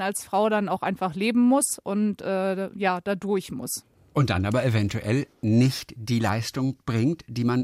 als Frau dann auch einfach leben muss und äh, ja, da durch muss. Und dann aber eventuell nicht die Leistung bringt, die man